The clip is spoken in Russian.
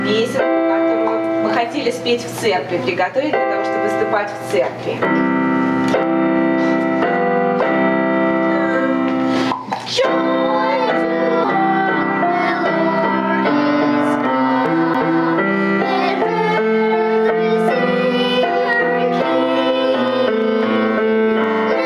песенку, которую мы хотели спеть в церкви, приготовить для того, чтобы выступать в церкви.